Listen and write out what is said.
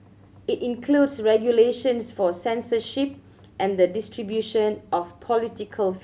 it includes regulations for censorship and the distribution of political